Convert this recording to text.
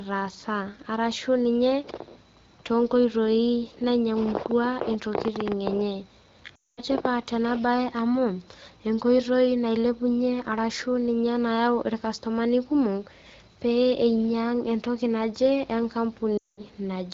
nataasa arashu ninye toonkoitoi nainyang'utua intokitin enye. tipat ena baye amu, enkoitoi nailepunye arashu ninye nayau ilkastomani kumok peyie ninye einyang' intokin enkapuni naje.